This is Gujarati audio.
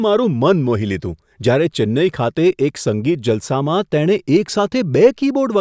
મારું મન મોહી લીધું જ્યારે ચેન્નઈ ખાતે એક સંગીત જલસામાં તેણે એક સાથે બે કીબોર્ડ